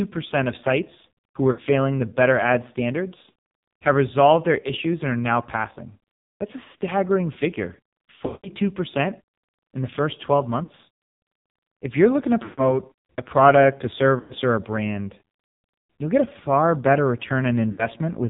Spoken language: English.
of sites who were failing the better ad standards have resolved their issues and are now passing. That's a staggering figure. 42% in the first 12 months. If you're looking to promote a product, a service, or a brand, you'll get a far better return on investment with